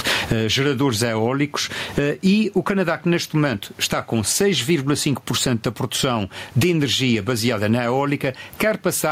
eh, geradores eólicos e o Canadá, que neste momento está com 6,5% da produção de energia baseada na eólica, quer passar